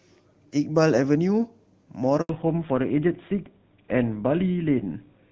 Iqbal Avenue Moral Home for The Aged Sick and Bali Lane